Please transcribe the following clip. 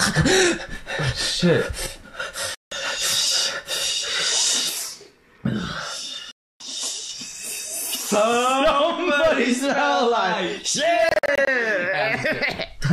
shit. Somebody smell like shit.